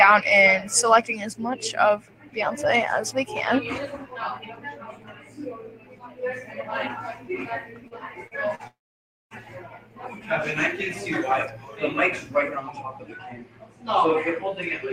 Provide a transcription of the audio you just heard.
down and selecting as much of Beyonce as we can. Kevin, I can see why the mic's right on top of the camera. So if you're holding it